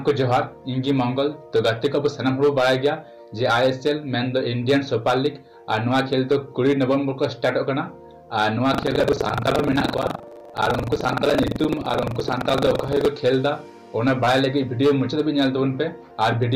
को जोहार इंगी मंगल तो गति को सनम बड़ा गया जे आईएसएल मेन दो इंडियन सुपर लीग और नवा खेल तो कुड़ी नवंबर को स्टार्ट होकना और नवा खेल रे अब सांताल में और उनको सांताल और उनको सांताल को तो खेल दा ओना लगे वीडियो मुचद तो भी नेल पे और वीडियो